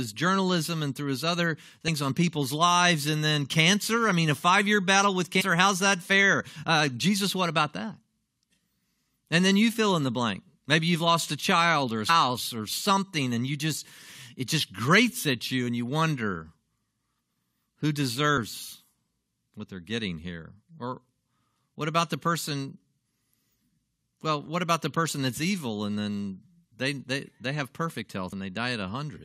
his journalism and through his other things on people's lives. And then cancer. I mean, a five-year battle with cancer. How's that fair? Uh, Jesus, what about that? And then you fill in the blank. Maybe you've lost a child or a spouse or something, and you just it just grates at you, and you wonder who deserves what they're getting here. Or what about the person? Well, what about the person that's evil and then they, they, they have perfect health and they die at 100?